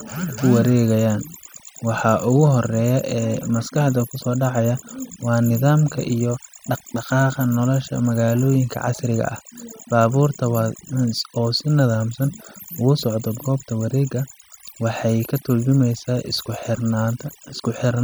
ku wareegaya goob wareeg, waxa ugu horreeya ee maskaxda ku soo dhacaya waa nidaamka iyo dhaqdhaqaaqa nolosha magaalooyinka casriga ah. Baabuurta oo si nidaamsan ugu socda goobta wareegga waxay ka tarjumaysaa isku